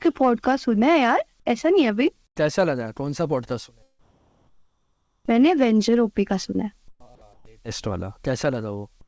podcast सुना है यार ऐसा नहीं अभी कैसा लगा कौन सा पॉडकास्ट सुना है मेरा मैंने वेंजर ओपी का सुना है लेटेस्ट हाँ, वाला कैसा लगा वो